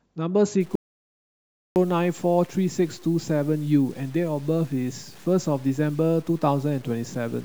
number sequence nine four three six two seven U and date of birth is first of December two thousand and twenty seven